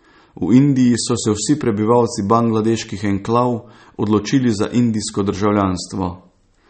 V Indiji so se vsi prebivalci bangladeških enklav odločili za indijsko državljanstvo.